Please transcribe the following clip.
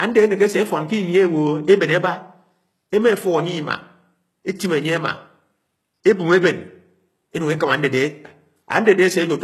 andé aneke sefon ke ini ewoho esen aba, ema efob anye imaa, etibe anye ema, ebum eben enung ekama adede eta, adede ase jujuku